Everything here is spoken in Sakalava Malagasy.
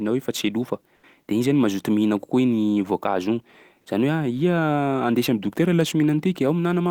i fa tsy alofa de igny zany mazoto mihina kokoa igny voankazo igny. Zany hoe: iha andesy am'dokotera laha tsy mihina an'tiky, ao mihinana